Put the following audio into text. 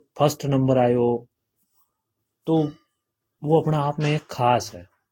First number आयो तो वु अपने आप में खास है।